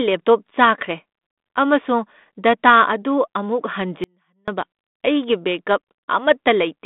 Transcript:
Laptop ꯆꯥꯛꯈ꯭ꯔꯦ ꯑꯃꯁꯨꯡ data ꯑꯗꯨ ꯑꯃꯨꯛ ꯍꯟꯖꯤꯟꯅꯕ ꯑꯩꯒꯤ ꯕꯦꯛꯑꯞ ꯑꯃꯠꯇ ꯂꯩꯇꯦ꯫